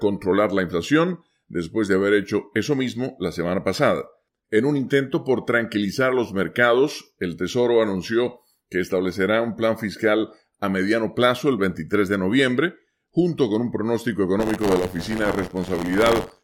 controlar la inflación después de haber hecho eso mismo la semana pasada. En un intento por tranquilizar los mercados, el Tesoro anunció que establecerá un plan fiscal a mediano plazo el 23 de noviembre, junto con un pronóstico económico de la Oficina de Responsabilidad